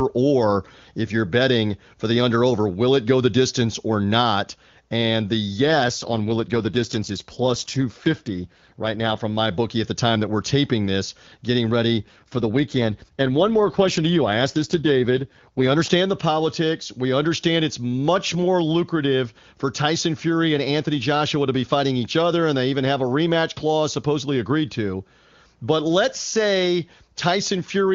or if you're betting for the under over. Will it go the distance or not? And the yes on will it go the distance is plus 250 right now from my bookie at the time that we're taping this, getting ready for the weekend. And one more question to you. I asked this to David. We understand the politics. We understand it's much more lucrative for Tyson Fury and Anthony Joshua to be fighting each other, and they even have a rematch clause supposedly agreed to. But let's say Tyson Fury